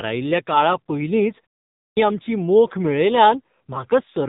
थारायिल्ल्या काळा पयलींच आमची मोख मेळयल्ल्यान म्हाका सर्ग